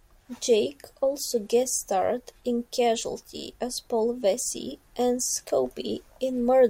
Jake also guest starred in "Casualty" as Paul Vessey and Scobie in "Murder